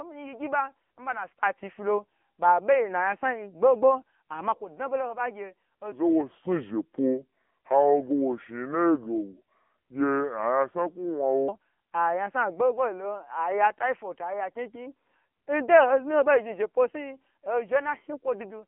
nyi gyi ba ba stachi fi lo abo yi na yan sna yi gbo gbo ama kwo dna bo lo nho ba gye ozawo sni zhe pwo ha wo ge gye ayan sna ku wan wo ayam sna gbo gbo lo ayi ataifot ayi kni kni ndei nho ho bo zhni zhe pwo sni yi ozhe na shi kwo dudu